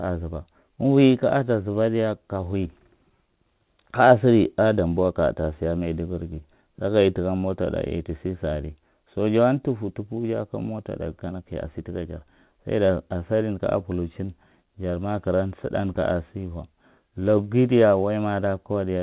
a zaba, umvoy ka ata zuba diya ka houwi ka a sidi a danboa ka e tasiye a maiduguri sakan atheka mota tha eithty sige adi sojawa thufu thoufoge aka mota tha kana ka a sinti jar a sadin kama fuluchin jar makiran sudan ka ya’a sivom, lakughi diya waima dakowai, diya